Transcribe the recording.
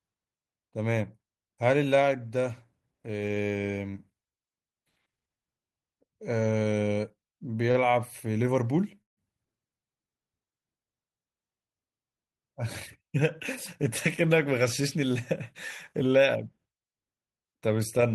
تمام هل اللاعب ده أم. أه. بيلعب في ليفربول؟ انت كأنك مغششني الل- الل- طب استنى